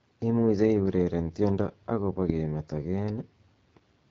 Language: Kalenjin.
imuje ieureren tiendo agopo kemetogen ii